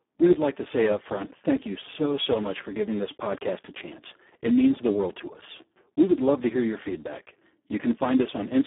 We would like to say up front thank you so, so much for giving this podcast a chance. It means the world to us. We would love to hear your feedback. You can find us on